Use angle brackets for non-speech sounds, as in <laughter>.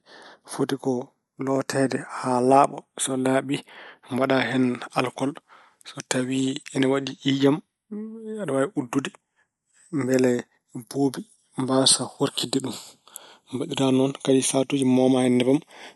foti ko looteede haa laaɓa. So laaɓi, mbaɗa hen alkol. So tawi ene waɗi ƴiiƴam, <hesitation> aɗa waawi uddude mbele buubi, mbaasa urkitde ɗum. Mbaɗira noon, kadi sahaatuji mooma hen nebam